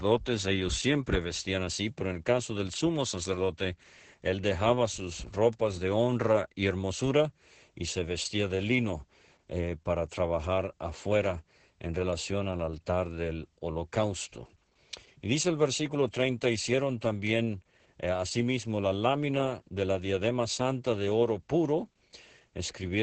sacerdotes, ellos siempre vestían así, pero en el caso del sumo sacerdote, él dejaba sus ropas de honra y hermosura y se vestía de lino eh, para trabajar afuera en relación al altar del holocausto. Y dice el versículo 30, hicieron también eh, asimismo la lámina de la diadema santa de oro puro, escribieron